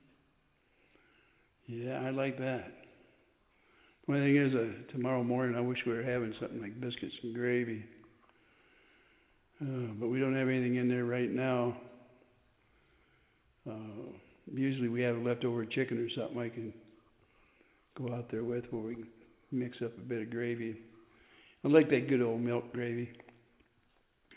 I like that. The only thing is, uh, tomorrow morning I wish we were having something like biscuits and gravy. Uh, but we don't have anything in there right now. Uh, usually we have a leftover chicken or something I can go out there with where we can mix up a bit of gravy. I like that good old milk gravy.